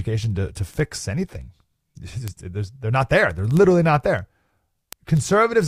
education to, to fix anything. Just, they're not there. They're literally not there. Conservatives